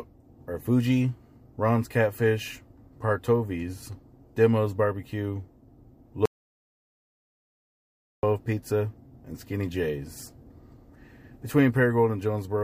are Fuji, Ron's Catfish, Partovi's, Demos Barbecue, Los 1812 Pizza, and Skinny J's. Between Paragould and Jonesboro,